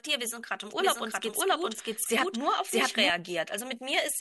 hier, wir sind gerade im Urlaub, uns geht's gut. Sie hat nur auf mich reagiert. Also mit mir ist